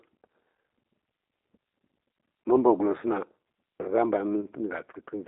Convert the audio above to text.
ma mbwgulo wsi na gha mbani məl təkə ni gha tsəkə nə